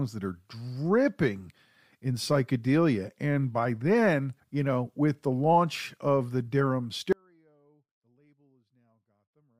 that are dripping in psychedelia. And by then, you know, with the launch of the Deram